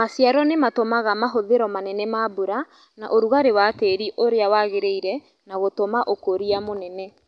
Maciaro nĩmatũmaga mahũthĩro manene ma mbura na ũrugarĩ wa tĩri ũrĩa wagĩrĩire na gũtũma ũkũria mũnene